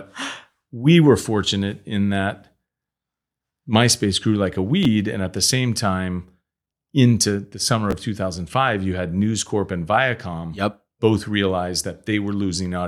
we were fortunate in that MySpace grew like a weed. And at the same time, into the summer of 2005, you had News Corp and Viacom. Yep. Both realized that they were losing